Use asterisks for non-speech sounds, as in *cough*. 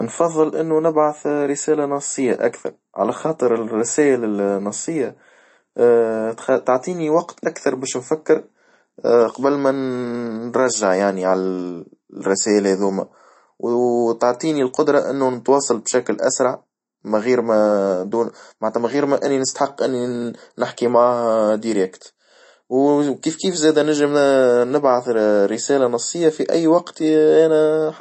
انفظل إنه نبعث *hesitation* رسالة نصية أكثر، على خاطر الرسائل النصية *hesitation* تخ- تعطيني وقت أكثر باش نفكر، *hesitation* قبل ما نرجع يعني الرسائل هاذوما وتعطيني القدرة إنو نتواصل بشكل أسرع من غير ما *hesitation* دون معنتها من غير يعني نستحق إني نحكي معاه دايركت، وكيف كيف زاد نجم نبعث رسالة نصية في أي وقت أنا